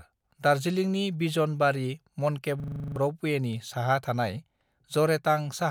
दार्जिलिंनि बिजन बारी मनकेबल रपअवे नि साहा थानाय जरेटां